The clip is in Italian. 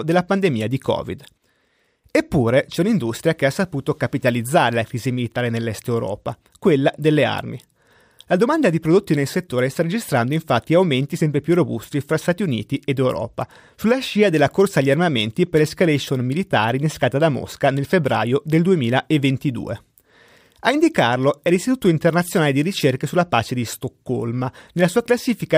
della pandemia di Covid. Eppure c'è un'industria che ha saputo capitalizzare la crisi militare nell'est Europa, quella delle armi. La domanda di prodotti nel settore sta registrando infatti aumenti sempre più robusti fra Stati Uniti ed Europa, sulla scia della corsa agli armamenti per escalation militari innescata da Mosca nel febbraio del 2022. A indicarlo è l'Istituto internazionale di ricerche sulla pace di Stoccolma, nella sua classifica